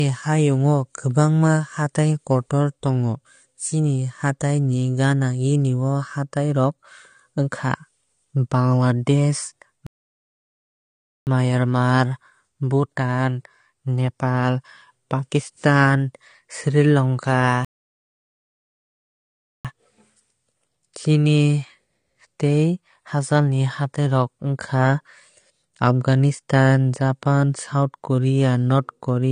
hayung o kwbangma hatai kotor tongo. Chini hatai ni gana gini ni hatai rok ongkha Bangladesh Myanmar Bhutan Nepal Pakistan Sri Lanka. Chini tei hachal ni hatai rok ongka Afghanistan Japan South Korea North Korea